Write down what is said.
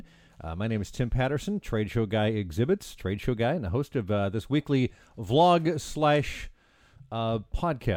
Uh, my name is Tim Patterson, Trade Show Guy Exhibits, Trade Show Guy, and the host of uh, this weekly vlog slash uh, podcast,